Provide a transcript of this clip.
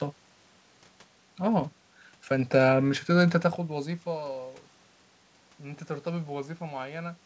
اه فانت مش هتقدر انت تاخد وظيفة ان انت ترتبط بوظيفة معينة